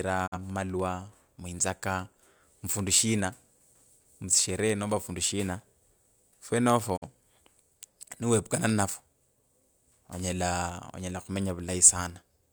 valenjira mumalwa muinzaka mufundu shina, mutsisherehee nomba fundu shina fwenofu niwepukana ninafwo onyela onyela khumenya vulai sana.